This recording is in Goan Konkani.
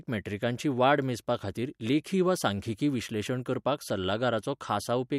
मॅट्रिकांची वाड मेजपाखातीर लेखि वा सांख्यिकी विश्लेशण वापरपाक सल्लागाराचो खासा उपेग